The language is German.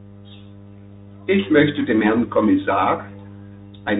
Ich möchte dem Herrn Kommissar